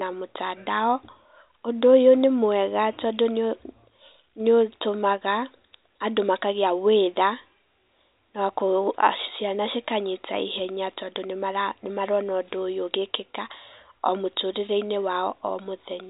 mũtandao. Ũndũ ũyũ nĩ mwega tondũ nĩũtũmaga andũ makagĩa wĩra, nakuo ciana cikanyita ihenya tondũ nĩ marona ũndũ ũyũ ũgĩkĩka o mũtũrĩre-inĩ wao o mũthenya.